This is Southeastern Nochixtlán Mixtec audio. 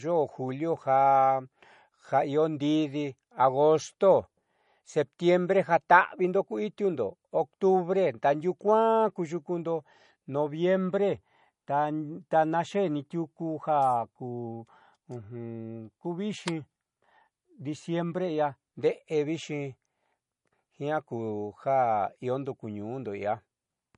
yoo julio ja ja iio ndidi agosto septiembre ja ta'avindo kuitiuundo octubre tandiuu kuaan ku yukundo noviembre ta naaxeé niitiukuja ku ku viixi diciembre i'io ndeé viixi jiaa kujo i'iondo i'ia.